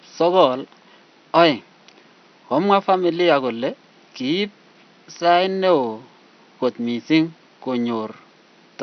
sogol 2: komwa familia kole kiip sait neo kot missing konyor